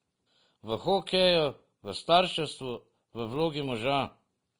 V hokeju, v starševstvu, v vlogi moža.